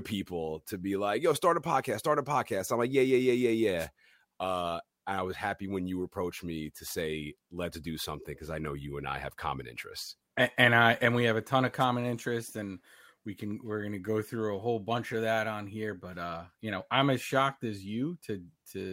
people to be like, yo, start a podcast, start a podcast. I'm like, yeah, yeah, yeah, yeah, yeah. Uh, I was happy when you approached me to say, let's do something because I know you and I have common interests. And, and I and we have a ton of common interests and we can we're going to go through a whole bunch of that on here but uh you know i'm as shocked as you to to